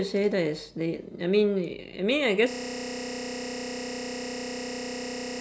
say that it's late I mean I mean I guess